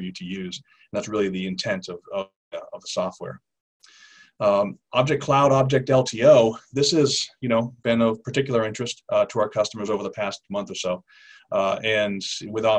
you to use, and that's really the intent of, of, uh, of the software. Um, object Cloud, Object LTO, this has you know, been of particular interest uh, to our customers over the past month or so. Uh, and with